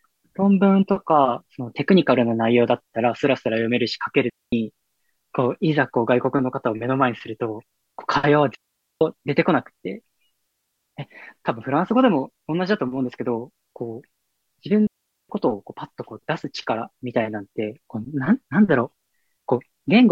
論文とか、そのテクニカルな内容だったらスラスラ読めるし書けるに、こう、いざこう外国の方を目の前にすると、こう会話はこう出てこなくて、え、多分フランス語でも同じだと思うんですけど、こう、自分ことをこうパッとこう出す力みたいなんて、こう、なん、なんだろう。こう、言